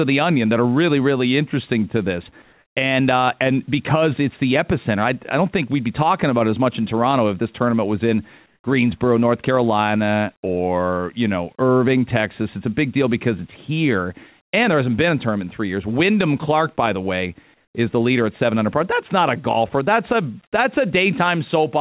of the onion that are really, really interesting to this. And uh, and because it's the epicenter, I, I don't think we'd be talking about as much in Toronto if this tournament was in Greensboro, North Carolina, or you know Irving, Texas. It's a big deal because it's here, and there hasn't been a tournament in three years. Wyndham Clark, by the way, is the leader at seven under par. That's not a golfer. That's a that's a daytime soap